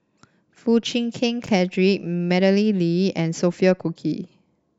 Foo Chee Keng Cedric Madeleine Lee and Sophia Cooke